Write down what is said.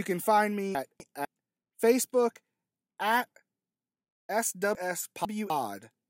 can find me at Facebook at SWS Pod.